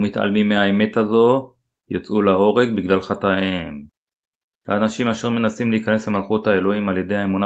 ומתעלמים מהאמת הזו, יצאו להורג בגלל חטאיהם. האנשים אשר מנסים להיכנס למלכות האלוהים על ידי האמונה